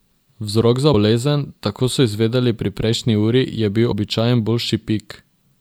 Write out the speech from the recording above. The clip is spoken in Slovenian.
Vzrok za bolezen, tako so izvedeli pri prejšnji uri, je bil običajen bolšji pik.